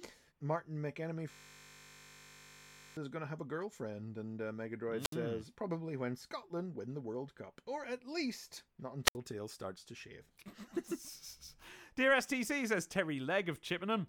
Martin McEnemy is going to have a girlfriend, and uh, Megadroid says probably when Scotland win the World Cup, or at least not until Tails starts to shave. Dear STC says Terry Legg of Chippenham,